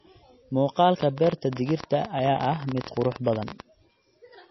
Muuqaalka beerta digirta ayaa ah mid qurux badan.